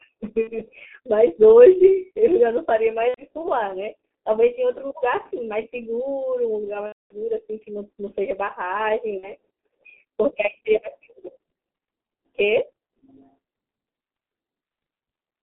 Mas hoje eu já não faria mais isso lá, né? Talvez em outro lugar assim, mais seguro, um lugar mais seguro, assim, que não, não seja barragem, Porque aí seria mais seguro. Porque,